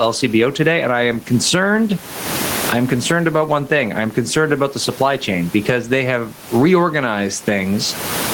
LCBO today and I am concerned. I'm concerned about one thing. I'm concerned about the supply chain because they have reorganized things